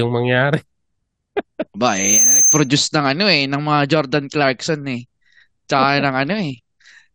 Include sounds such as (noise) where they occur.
mangyari. ba, eh, yan nag-produce ng ano eh, ng mga Jordan Clarkson eh. Tsaka okay. (laughs) ng ano eh,